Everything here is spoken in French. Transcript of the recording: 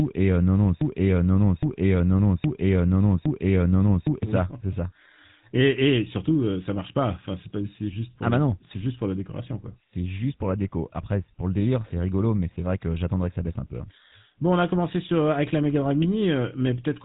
Et euh, non, non, ça, c'est ça. Et, surtout, euh, ça marche pas. Enfin, c'est c'est juste pour. Ah bah non. C'est juste pour la décoration, quoi. C'est juste pour la déco. Après, pour le délire, c'est rigolo, mais c'est vrai que j'attendrai que ça baisse un peu. Hein. Bon, on a commencé sur avec la Mega Drive Mini, mais peut-être